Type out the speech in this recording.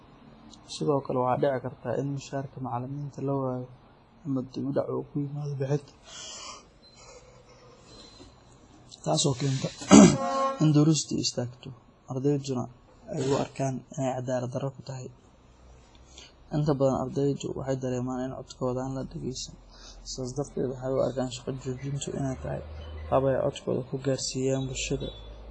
Sidoo kale, waxaa dhici karta in mushaharka macalimiinta la waayo ama dib u dhac uu ku yimaado bixinta, taas oo keenta in duruustii istaagto, ardeyduna ay u arkaan inay cadaalad darro ku tahay. Inta badan ardeydu waxay dareemaan in codkooda aan la dhageysan, sidaas darteed waxay u arkaan shaqo joojintu inay tahay hab ay codkooda ku gaarsiiyaan bulshada